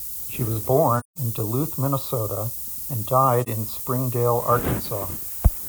She was born in Duluth, Minnesota and died in Springdale, Arkansas.